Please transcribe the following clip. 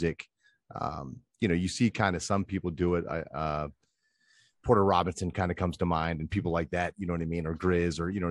music. Um, you know, you see kind of some people do it. Uh, Porter Robinson kind of comes to mind, and people like that. You know what I mean? Or GRiZ, or you know,